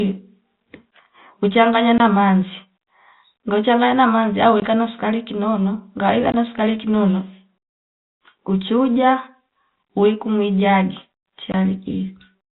uchanganya na manzi ngauchanganya na manzi au weka no sukari kinono ngawika no sukari kinono kuchuja wiku mwi jagi chia likwimi